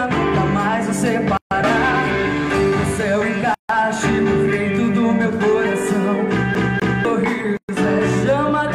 nunca mais nos separar. Você é o encaixe perfeito do meu coração. sorriso é chama